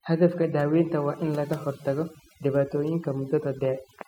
Hadafka daawaynta waa in laga hortago dhibaatooyinka muddada dheer.